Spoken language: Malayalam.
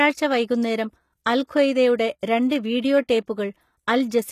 വൈകുന്നേരം അൽ ഖ്വയ്ദയുടെ രണ്ട് വീഡിയോ ടേപ്പുകൾ അൽ-ജസീറ